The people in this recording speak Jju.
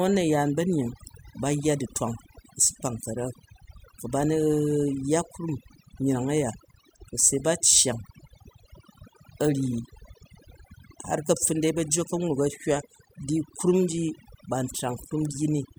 na̱yaan ba̱nying ba yya du̱twang su kpang ka̱rak, ku ba nu yya krum nyreng a ya to se ba iyana̱ a̱ ryi, har ka̱pffun dei ba̱jju a̱ kam wrui a̱ hywa di kurm ji ba ntrang krum ndyi ni